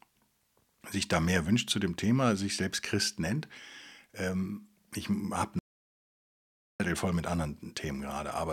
sich da mehr wünscht zu dem Thema, sich selbst Christ nennt. Ähm, ich habe Zettel voll mit anderen Themen gerade, aber